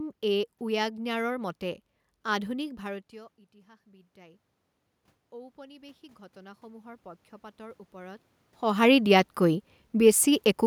এ. ওয়াগ্নাৰৰ মতে, আধুনিক ভাৰতীয় ইতিহাসবিদ্যাই ঔপনিবেশিক ঘটনাসমূহৰ 'পক্ষপাত'ৰ ওপৰত সঁহাৰি দিয়াতকৈ বেছি একো